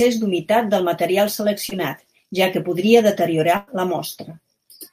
d'humitat del material seleccionat, ja que podria deteriorar la mostra.